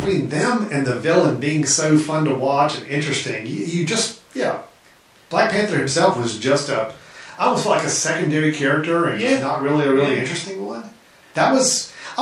between them and the villain being so fun to watch and interesting, you, you just yeah. Black Panther himself was just a almost like a secondary character and yeah. just not really a really yeah. interesting one. That was I